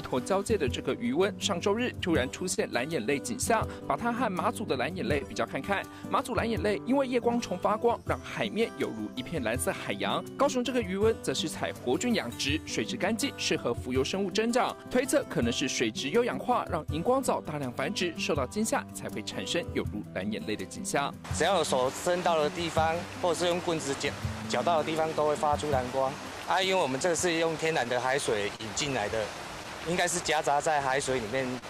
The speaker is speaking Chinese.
陀交界的这个余温，上周日突然出现蓝眼泪景象，把它和马祖的蓝眼泪比较看看。马祖蓝眼泪因为夜光虫发光，让海面犹如一片蓝色海洋。高雄这个余温则是采活菌养殖，水质干净，适合浮游生物生长。推测可能是水质优氧化，让荧光藻大量繁殖，受到惊吓才会产生犹如蓝眼泪的景象。只要手伸到的地方，或者是用棍子搅搅到的地方，都会发出蓝光。啊，因为我们这是用天然的海水引进来的。应该是夹杂在海水里面